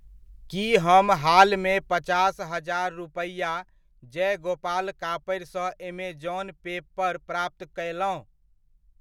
की हम हालमे पचास हजार रुपैआ जयगोपाल कपड़िसँ ऐमेजॉन पे पर प्राप्त कयलहुॅं?